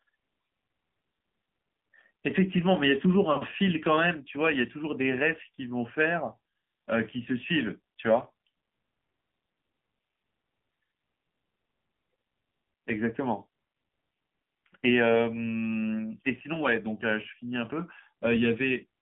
effectivement, mais il y a toujours un fil quand même, tu vois. Il y a toujours des refs qui vont faire, euh, qui se suivent, tu vois. Exactement. Et, euh, et sinon, ouais, donc euh, je finis un peu. Euh, Il y avait,